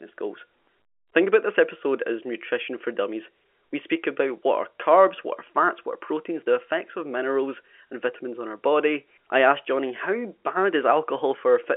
goals. Think about this episode as nutrition for dummies we speak about what are carbs, what are fats, what are proteins, the effects of minerals and vitamins on our body. I asked Jonny, how bad is alcohol for our